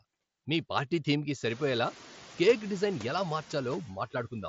మీ party థీమ్కి సరిపోయేలా cake design ఎలా మార్చాలో మాట్లాడుకుందాం.